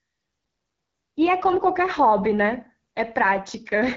E é como qualquer hobby, né? É prática.